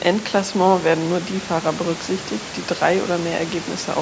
Endklassement werden nur die Fahrer berücksichtigt, die drei oder mehr Ergebnisse